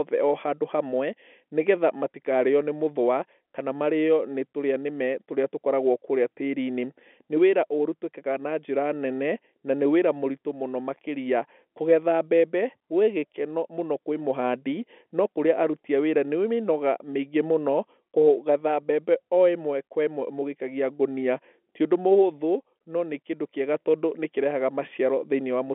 o handũ hamwe, nĩgetha matikarĩo nĩ mũthũa, kana marĩo nĩ tũrĩa nĩme tũrĩa tũkoragwo kũrĩa tĩĩri-inĩ. Nĩ wĩra ũru twĩkaga na njĩra nene, na nĩ wĩra mũritũ mũno makĩria. Kũgetha mbembe gwĩ gĩkeno mũno kwĩ mũhandi, no kũrĩ aruti a wĩra nĩ wĩra wĩ mĩnoga mĩingĩ kũgetha mbembe o ĩmwe kwa ĩmwe mũgĩikagia ngũnia. Ti ũndũ mũhũthũ no nĩ kĩndũ kĩega, tondũ nĩ kĩrehaga maciaro thĩiniĩ wa